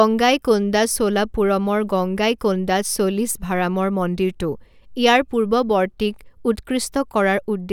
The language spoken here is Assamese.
গঙ্গাইকোণ্ডাচোলাপুৰমৰ গংগাইকোণ্ডাচোলিছভাৰামৰ মন্দিৰটো ইয়াৰ পূৰ্বৱৰ্তীক উৎকৃষ্ট কৰাৰ